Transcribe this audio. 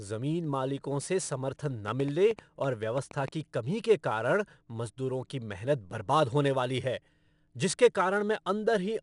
जमीन मालिकों से समर्थन न मिलने और व्यवस्था की कमी के कारण मजदूरों की मेहनत बर्बाद होने वाली है जिसके कारण मैं अंदर ही